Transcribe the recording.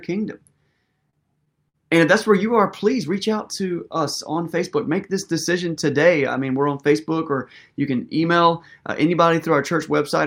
kingdom. And if that's where you are, please reach out to us on Facebook. Make this decision today. I mean, we're on Facebook, or you can email uh, anybody through our church website,